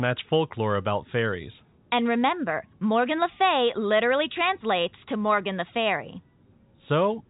match folklore about fairies. And remember, Morgan Le Fay literally translates to Morgan the Fairy. So,